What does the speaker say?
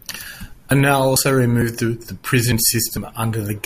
Arnall also removed the prison system under the